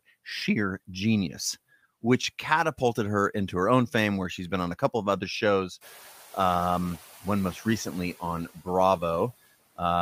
Shear Genius, which catapulted her into her own fame, where she's been on a couple of other shows, um, one most recently on Bravo.